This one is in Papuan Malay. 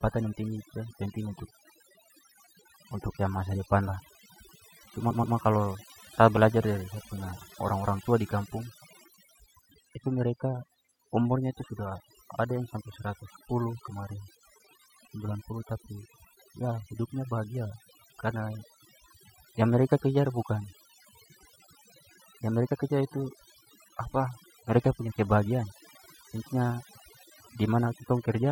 pendapatan yang tinggi tu kan penting untuk- untuk yang masa depan lah. Cuma kalau sa belajar dari sa punya orang-orang tua di kampung itu mereka umurnya tu sudah ada yang sampai seratus sepuluh kemarin, sembilan puluh, tapi hidupnya bahagia karena yang mereka kejar bukan- yang mereka kejar itu mereka punya kebahagiaan. Intinya dimana kitong kerja